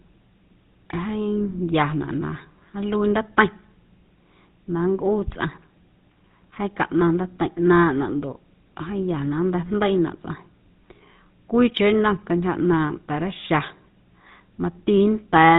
jeeⁿ yanaꞌ na nluii ndaateiⁿ na nncꞌuu tsꞌaⁿ jeeⁿ caꞌnaⁿ ndaateiⁿ ꞌnaaⁿꞌnaꞌ ndoꞌ jeeⁿ ya na nnteijndeiinaꞌ tsꞌaⁿ cwiicheⁿ nnom cantyja ꞌnaaⁿ ta̱reixa mati nnda̱a̱